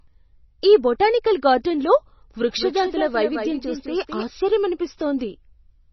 ఈ బొటానికల్ గార్డెన్లో వృక్ష జాతుల వైవిధ్యం చూస్తే ఆశ్చర్యమనిపిస్తోంది!